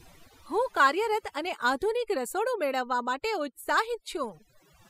હું કાર્યરત અને આધુનિક રસોડું મેળવવા માટે ઉત્સાહિત છું.